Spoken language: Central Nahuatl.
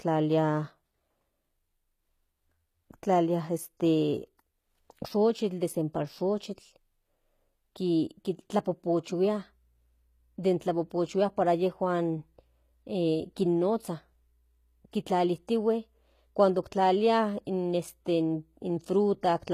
tlalilia xochitl de senmpaxochitl tintlapochpochuia den tlapochpochhguia para inyejuan kin nozha kitlaliktihue cuando kitlalia in fruta